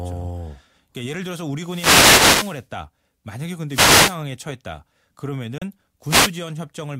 거죠. 어. 그러니까 예를 들어서 우리 군이 해외 파병을 했다. 만약에 근데 위기 상황에 처했다. 그러면은 군수 지원 협정을